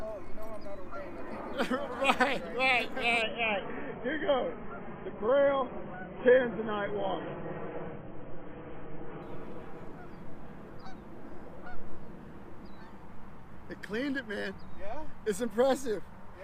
Oh, you know I'm not right, right, right, right. Here goes the Grayl Tanzanite water. cleaned it, man. Yeah? It's impressive.